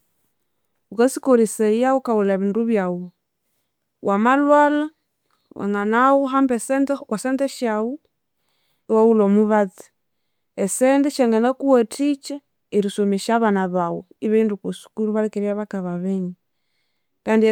wukasikolesaya wukaghulha ebindu byawu. Wama lwalha wanganawu iwahamba sente okwasente syawu, iwawulha omubatsi. Esente syanginakuwathikya erisomesya abana bawu ibaghenda okwasukuru balikibya bakababinga. Kndi